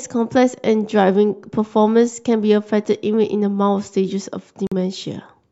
complex and driving performance can be affected even in the mild stages of dementia